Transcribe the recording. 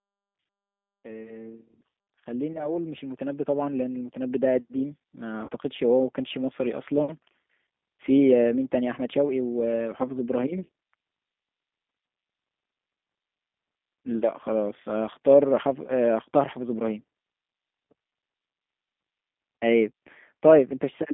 آه خليني اقول مش المتنبي طبعا لان المتنبي ده قديم ما اعتقدش هو كانش مصري اصلا في آه، مين تاني احمد شوقي و- وحافظ ابراهيم لا خلاص هختار حف... آه، هختار حافظ ابراهيم ايوه طيب انت مش